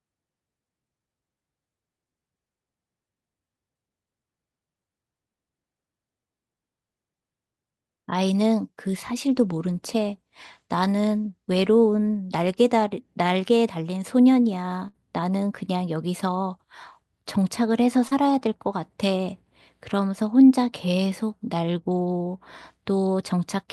아이는 그 사실도 모른 채 나는 외로운 날개 달, 날개에 달린 소년이야. 나는 그냥 여기서 정착을 해서 살아야 될 것 같아. 그러면서 혼자 계속 날고 또